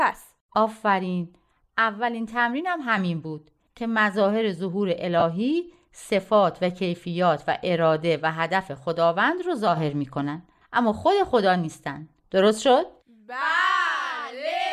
هست آفرین اولین تمرینم هم همین بود که مظاهر ظهور الهی صفات و کیفیات و اراده و هدف خداوند رو ظاهر میکنن اما خود خدا نیستن درست شد؟ بله